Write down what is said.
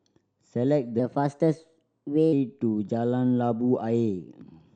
select the fastest way to Jalan Labu Ayer